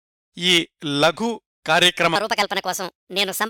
ఈ లఘు కార్యక్రమ రూపకల్పన కోసం నేను